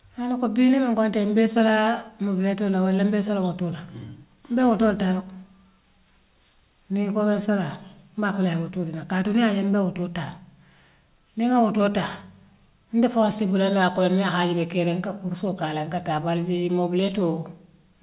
Haa niŋ iko nte mbee soola mobiletoo la wala mbee soola wotoo la mbe wotool taa la niŋ iko ibeŋ soo la ala mbaa foola ayee wotoo dina kaatu niŋ yaa je nka wotoo le taa niŋ ŋa wotoo taa nte faŋ le sii bula adaa kono niŋ na haajoo lebe keeriŋ nka kursoo ke ala nka taa bare bare mobileetoo